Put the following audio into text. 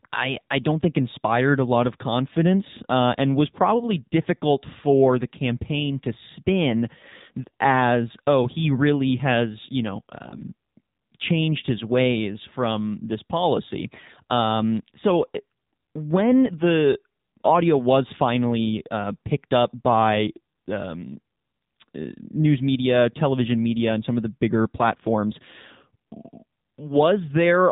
I, I don't think inspired a lot of confidence uh, and was probably difficult for the campaign to spin as, oh, he really has, you know, um, changed his ways from this policy. Um, so when the audio was finally uh, picked up by um, uh, news media, television media, and some of the bigger platforms, was there